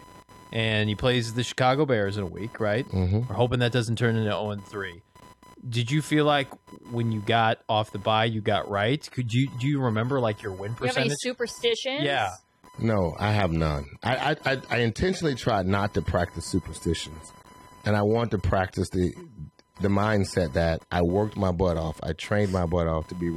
And he plays the Chicago Bears in a week, right? Mm-hmm. We're hoping that doesn't turn into 0-3 did you feel like when you got off the bye, you got right? Could you do you remember like your win percentage? You have any superstitions? Yeah. No, I have none. I, I I intentionally tried not to practice superstitions, and I want to practice the the mindset that I worked my butt off, I trained my butt off to be